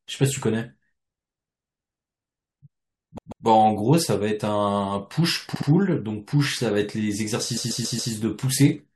Je sais pas si tu connais. Bon, en gros, ça va être un push-pull. Donc push, ça va être les exercices de pousser.